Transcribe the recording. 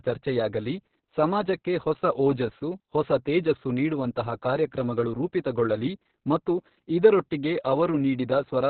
ಚರ್ಚೆಯಾಗಲಿ, ಸಮಾಜಕ್ಕೆ ಹೊಸ ಓಜಸ್ಸು, ಹೊಸ ತೇಜಸ್ಸು ನೀಡುವಂತಹ ಕಾರ್ಯಕ್ರಮಗಳು ರೂಪಿತಗೊಳ್ಳಲಿ ಮತ್ತು ಇದರೊಟ್ಟಿಗೆ ಅವರು ನೀಡಿದ